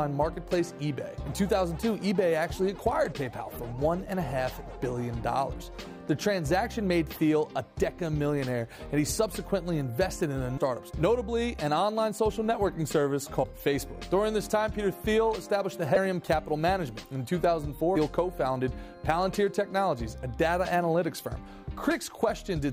marketplace eBay. In 2002, eBay actually acquired PayPal for $1.5 billion. The transaction made Thiel a DECA millionaire, and he subsequently invested in a startups, notably an online social networking service called Facebook. During this time, Peter Thiel established the hedge Clarium Capital Management. In 2004, Thiel co-founded Palantir Technologies, a data analytics firm. Critics questioned its